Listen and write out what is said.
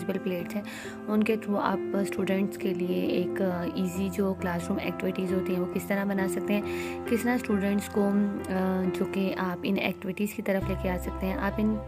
plates हैं उनके through आप स्टूडेंट्स के लिए एक ईजी uh, जो क्लासरूम एक्टिविटीज़ होती हैं वो किस तरह बना सकते हैं किस तरह स्टूडेंट्स को uh, जो कि आप इन एक्टिविटीज़ की तरफ लेके आ सकते हैं आप इन